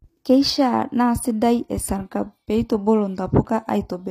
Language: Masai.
Keishaa nasidaii esarngab pitubulu ntapuka aitobiraki